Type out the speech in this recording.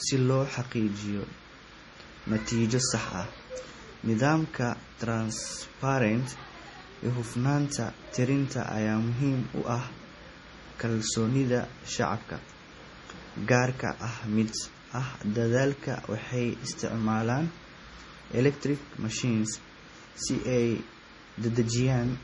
si loo xaqiijiyo natiijo sax ah. Nidaamka transparent iyo hufnaanta tirinta ayaa muhiim u ah kalsoonida shacabka. Qaar ka mid ah dalalka waxay isticmaalaan electronic machines si ay u dedejiyaan